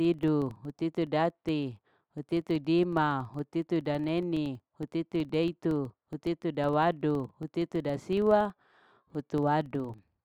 tidu dati huti tu idima hutitu daneni hutiti ideitu hutitu ida wadu hutitu uda siwa hutu wadu